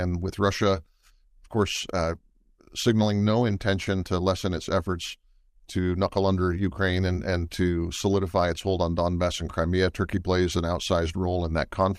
and with Russia, of course, uh, signaling no intention to lessen its efforts to knuckle under Ukraine and, and to solidify its hold on Donbass and Crimea. Turkey plays an outsized role in that conflict,